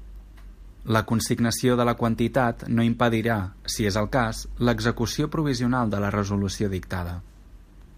La consignació de la quantitat no impedirà, si és el cas, l'execució provisional de la resolució dictada.